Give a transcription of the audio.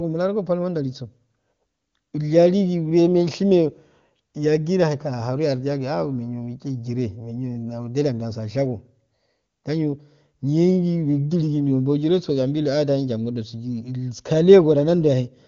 mularugo palma ndaliso ilyaligu wureme shimeyo yagiyahey kkal ahare ardiya gi agh wure megu megu guu jire hechu da da ashajo na ngo nyo go nye lulgu ebojijeso nye embo ambil ahh daioiambil so ilsakayogo dei ndawundiyahey